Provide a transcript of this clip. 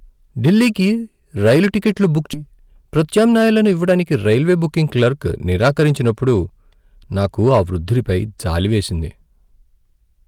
ఢిల్లీకి రైలు టిక్కెట్లు బుక్ ప్రత్యామ్నాయాలను ఇవ్వడానికి రైల్వే బుకింగ్ క్లర్క్ నిరాకరించినప్పుడు నాకు ఆ వృద్ధుడిపై జాలి వేసింది.